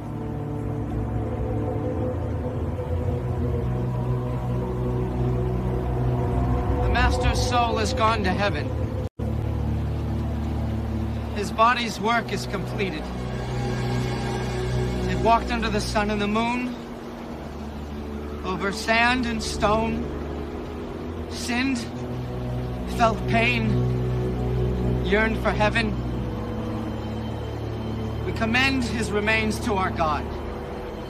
The Master's soul has gone to heaven his body's work is completed. It walked under the sun and the moon, over sand and stone, sinned, felt pain, yearned for heaven. We commend his remains to our God.